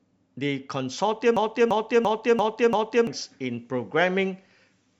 the Consortium strengths in programming